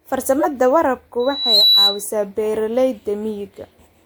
Farsamada waraabku waxay caawisaa beeralayda miyiga.